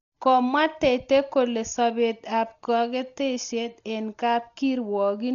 Kamwa Tete kole sabet ab kaketseet eng kap kirwakiin